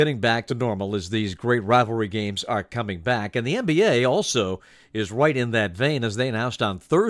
getting back to normal as these great rivalry games are coming back. And the NBA also is right in that vein as they announced on